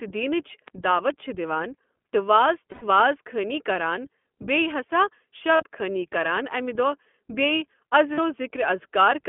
دیٖنٕچ دعوت چھِ دِوان تہٕ واز واز خٲنی کران بیٚیہِ ہسا شب خٲنی کران امہِ دۄہ بیٚیہِ از رو ذکر اذکار